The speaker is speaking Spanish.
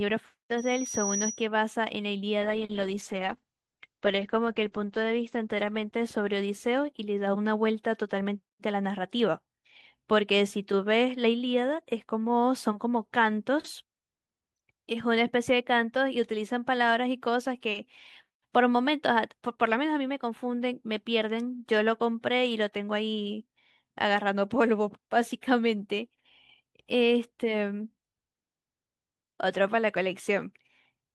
libros favoritos de él son unos que basa en la Ilíada y en la Odisea pero es como que el punto de vista enteramente sobre Odiseo y le da una vuelta totalmente a la narrativa. Porque si tú ves la Ilíada, es como, son como cantos, es una especie de cantos y utilizan palabras y cosas que por momentos, a- por, por lo menos a mí me confunden, me pierden. Yo lo compré y lo tengo ahí agarrando polvo, básicamente. Este, otro para la colección.